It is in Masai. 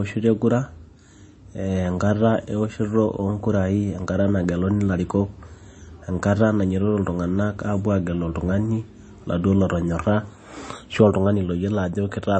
ewoshoto ekura enkata ewoshoto oonkurai enkata nageluni ilarikok enkata nainyiototo iltung'anak aapuo agelu oltung'ani oladuo lotonyorra ashu oltung'ani loyiolo ajo kitaas